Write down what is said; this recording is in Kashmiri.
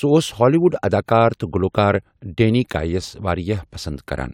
سہٖٗ اوس ہالیٖوُڈ اَداکار تہٕ گُلوکار ڈینی کاے یس وارِیاہ پَسنٛد کَران ۔